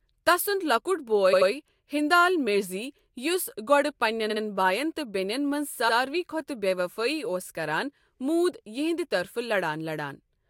تسُنٛد لۅکُٹ بوے ہِندال مِرزی ، یُس گۅڈٕ پننٮ۪ن باین تہٕ بیٚنٮ۪ن منٛز ساروےٕ کھۅتہ بے وفٲیی اوس کران، موٗد یہنٛدِ طرفہٕ لڑان لڑان۔